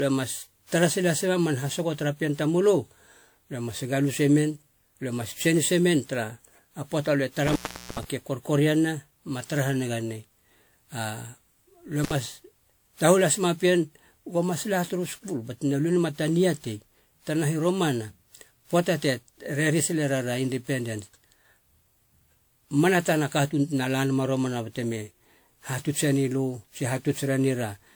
alöe mas tara sil hasema man hasogo tara pien tamölö alö mas galusemen, lö mas genisemen tara a pöata alö e tara ke korkoriana ma tara haniga nei. A löe mas tahul hasem a pien go mas la turu skul bate na luenama ta niatei. Taranaha i romana pöata te e reri silerara indipendent mana tana katuun tena la nama romana bate mi hatutse nilö tsie hatuts ra neira